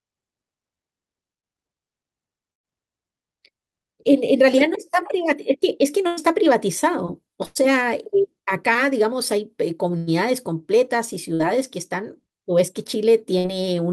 En, en realidad no está privati- es que, es que no está privatizado. O sea, eh, acá, digamos, hay eh, comunidades completas y ciudades que están, o es que Chile tiene una